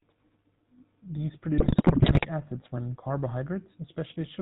These produce organic acids when carbohydrates, especially